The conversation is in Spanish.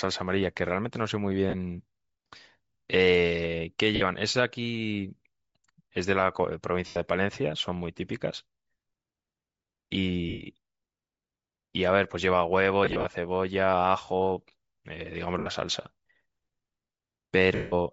salsa amarilla que realmente no sé muy bien. Eh, ¿qué llevan? Es aquí, es de la co- eh, provincia de Palencia, son muy típicas. Y, y a ver, pues lleva huevo, lleva cebolla, ajo, eh, digamos la salsa. Pero